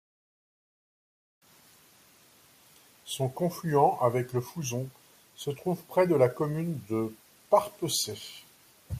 Son confluent avec le Fouzon, se trouve près de la commune de Parpeçay.